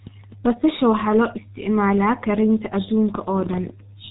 Basasha waxaa loo isticmaalaa karinta adduunka oo dhan.